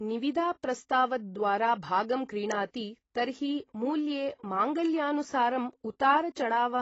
निविदाप्रस्तावद्वारा भागं क्रीणाति तर्हि मूल्ये माङ्गल्यानुसारं उतार चढावः